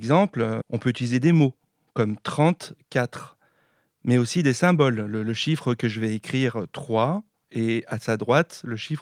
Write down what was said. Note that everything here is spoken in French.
exemple, euh, on peut utiliser des mots comme 34, mais aussi des symboles. Le, chiffre que je vais écrire 3 et à sa droite le chiffre